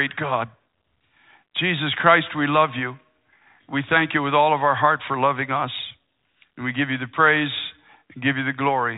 God. Jesus Christ, we love you. We thank you with all of our heart for loving us. And we give you the praise and give you the glory